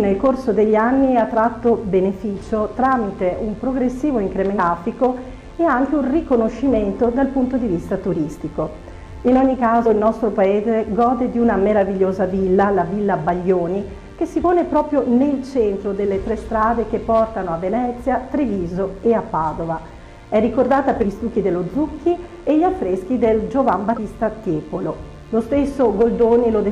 nel corso degli anni ha tratto beneficio tramite un progressivo incremento demografico e anche un riconoscimento dal punto di vista turistico. In ogni caso il nostro paese gode di una meravigliosa villa, la Villa Baglioni, che si pone proprio nel centro delle tre strade che portano a Venezia, Treviso e a Padova. È ricordata per gli stucchi dello Zucchi e gli affreschi del Giovan Battista Tiepolo. Lo stesso Goldoni lo